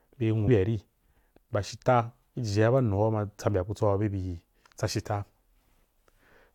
be nwo byeari ba shinta ki jiji ba nu hora ma tsambya butso be bi tsa shita